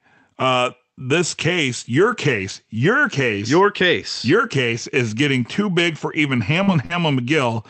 uh, this case, your case, your case, your case, your case is getting too big for even Hamlin Hamlin McGill.